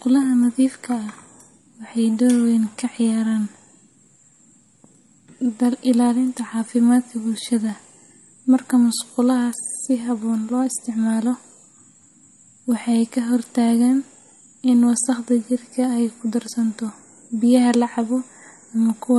Musqulaha nadiifka ah waxay door weyn ka ciyaaraan ilaalinta caafimaadka bulshada. Marka musqulaha si habboon loo isticmaalo, waxay ka hortagaan in wasakhda jirka ay ku darsanto biyaha la cabo ama kuwa